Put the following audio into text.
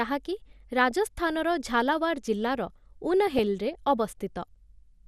ଯାହାକି ରାଜସ୍ଥାନର ଝାଲାୱାର ଜିଲ୍ଲାର ଉନହେଲରେ ଅବସ୍ଥିତ ।